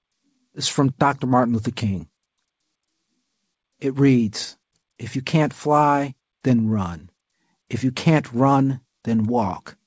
It's from Dr. Martin Luther King. It reads, If you can't fly, then run. If you can't run, then walk.